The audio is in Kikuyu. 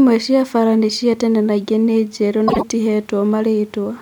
Imwe cia bara nĩ cia tene na ingĩ nĩ njerũ na itihetwo marĩtwa.